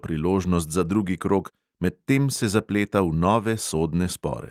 priložnost za drugi krog, medtem se zapleta v nove sodne spore.